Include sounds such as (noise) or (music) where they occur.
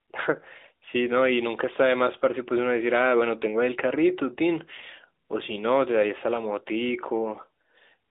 (laughs) Sí, no, y nunca está de más, parce, pues uno decir, ah, bueno, tengo el carrito, tin. O si no, de ahí está la motico.